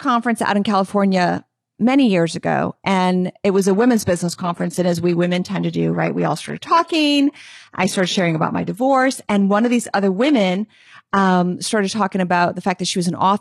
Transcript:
conference out in California many years ago and it was a women's business conference and as we women tend to do right we all started talking i started sharing about my divorce and one of these other women um, started talking about the fact that she was an author